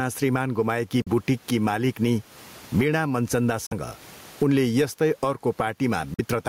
श्रीमान गुमाएकी बुटिककी मालिक्नी वीणा मनचन्दासँग उनले यस्तै अर्को पार्टीमा मित्रता